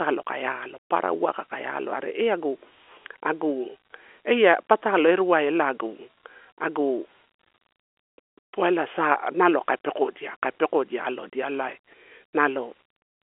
ka alo, papara uwaka kai alo, are eagu, agu, eia patalo erua ela agu, agu, poaela sa nalo kui pekodia, kai pekodia alodia alae nalo